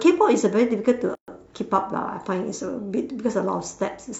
Kpop is uh very difficult to keep up lah I find it's abit because a lot of steps you